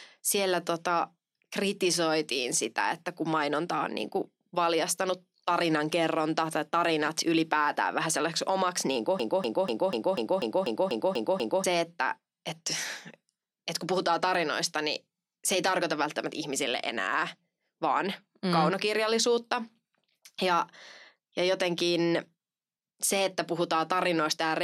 siellä tota, kritisoitiin sitä, että kun mainonta on niin kuin valjastanut tarinan tai tarinat ylipäätään vähän sellaiseksi omaksi niin kuin se, että, että, et kun puhutaan tarinoista, niin se ei tarkoita välttämättä ihmisille enää, vaan mm. kaunokirjallisuutta – ja, ja jotenkin se, että puhutaan tarinoista ja